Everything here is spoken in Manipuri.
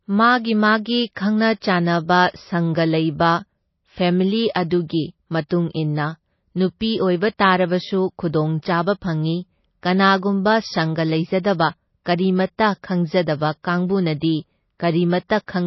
ꯃꯥꯒꯤ ꯃꯥꯒꯤ ꯈꯪꯅ ꯆꯥꯟꯅꯕ ꯁꯪꯒ ꯂꯩꯕ ꯐꯦꯃꯤꯂꯤ ꯑꯗꯨꯒꯤ ꯃꯇꯨꯡ ꯏꯟꯅ ꯅꯨꯄꯤ ꯑꯣꯏꯕ ꯇꯥꯔꯕꯁꯨ ꯈꯨꯗꯣꯡꯆꯥꯕ ꯐꯪꯏ, ꯀꯅꯥꯒꯨꯝꯕ ꯁꯪꯒ ꯂꯩꯖꯗꯕ ꯀꯔꯤꯃꯇ ꯈꯪꯖꯗꯕ ꯀꯥꯡꯕꯨꯅꯗꯤ ꯀꯔꯤꯃꯇ